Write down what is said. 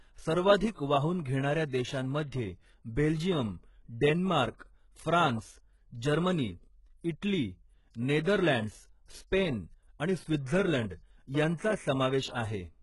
सर्वाधिक वाहून घेणाऱ्या देशांमध्ये Belgium, Denmark, France, Germany, Italy, Netherlands, Spain आणि स्वित्झर्लंड यांचा समावेश आहे.